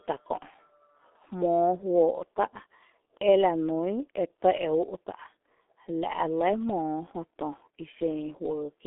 tá' kö', jmóo juóoó' tá' ela núún e tɇ' ú' tá', la' re lɇ jmóo jö tö i xen juyy